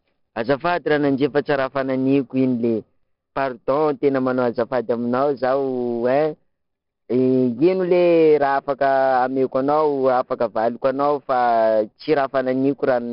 Azafady ranandria fa tsa raha fanahiniako iny ley, pardon tena manao azafady aminao zaho hein, de ino ley raha afaka ameko anao, afaka avaliko anao, fa tsy raha fanahiniako raha